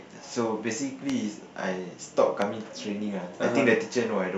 so basically is I stop coming to training lah I think the teacher know I don't